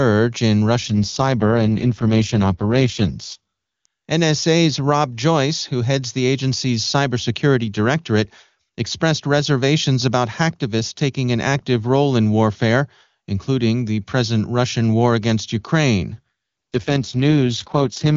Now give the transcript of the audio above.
surge in Russian cyber and information operations. NSA's Rob Joyce, who heads the agency's cybersecurity directorate, expressed reservations about hacktivists taking an active role in warfare, including the present Russian war against Ukraine. Defense News quotes him